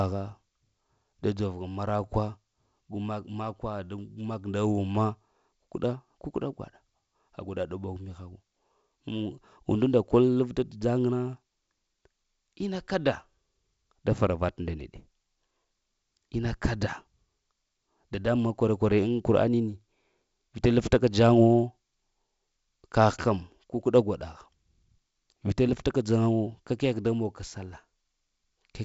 da dzor ka mara kwa, go mak makwaɗa, ga mak da lwuma keɗa kukəɗa gwaɗa. Ha gwaɗa ɗob mihatu mm unɗu naa helupta t ŋaŋ na ina kada da faravata nda neɗe inna kada. Dadamuŋ ma kwara kwara ŋ kuraniyini, vita lafta ka jaŋ wo, kagh kəm kukəɗa gwaɗaha vita laftaka jaŋ wo kakeghe da mon ka sallah.